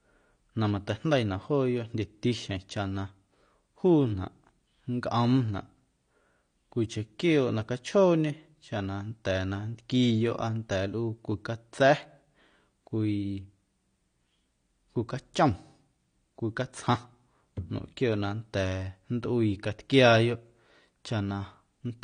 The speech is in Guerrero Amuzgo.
na mateijndeiinaꞌ jooyoꞌ jndyeti xjeⁿ chaꞌ na juunaꞌ nncꞌoomnaꞌ cwiicheⁿ quiooꞌ na cachjooñe chaꞌ na nnda̱a̱ na nntquiiyoꞌ aa nnda̱a̱ nlꞌuu cwii catsa̱, cwii cwii cachom, cwii catsjaⁿ nmeiⁿꞌ quiooꞌ na nnda̱a̱ nntꞌuii catquiaayoꞌ chaꞌna nnda̱a̱